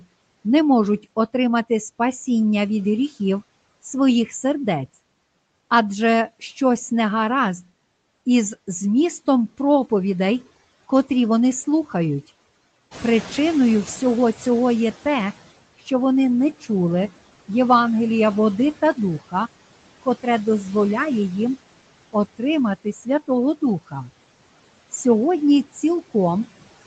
не можуть отримати спасіння від гріхів своїх сердець, адже щось негаразд із змістом проповідей, котрі вони слухають. Причиною всього цього є те, що вони не чули Євангелія води та духа, котре дозволяє їм отримати Святого Духа. Сьогодні цілком